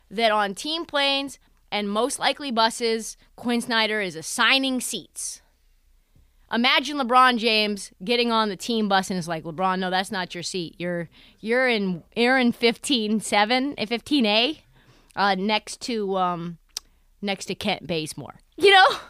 that on team planes and most likely buses, Quin Snyder is assigning seats imagine LeBron James getting on the team bus and is like, LeBron, no, that's not your seat. You're you're in you're in fifteen seven, eh, fifteen A, uh, next to um, next to Kent Bazemore. You know.